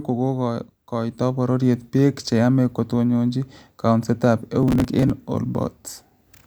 kokoito bororyet beek cheyame kotononji kaunsetab eunek en olbult